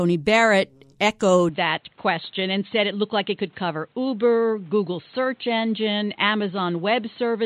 Coney Barrett echoed that question and said it looked like it could cover Uber, Google search engine, Amazon web